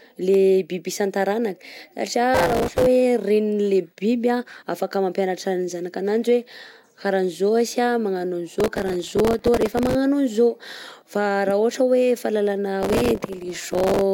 le biby isan-taranaka satria raha ohatra hoe renin'ny le biby a afaka mampianatra ny zanak'ananjy hoe kara an'zao asia magnano an'zao kara an'zao atao rehefa magnano an'zao fa raha ohatra hoe fahalalana hoe intelligent